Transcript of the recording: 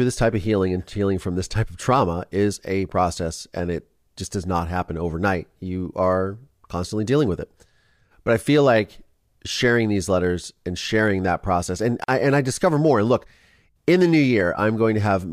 this type of healing and healing from this type of trauma is a process and it just does not happen overnight. You are constantly dealing with it. But I feel like sharing these letters and sharing that process and I and I discover more. And look, in the new year, I'm going to have